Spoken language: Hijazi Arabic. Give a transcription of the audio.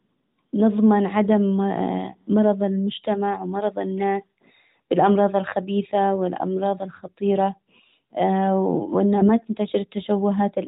عدم مرض المجتمع ومرض الناس. بالامراض الخبيثة والامراض الخطيرة. وانه ما تنتشر التشوهات